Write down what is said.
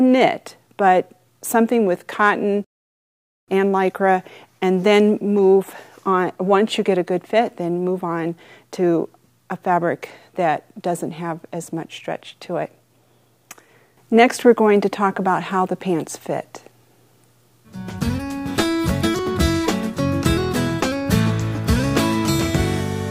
knit, but something with cotton and lycra, and then move on. Once you get a good fit, then move on to a fabric that doesn't have as much stretch to it. Next, we're going to talk about how the pants fit.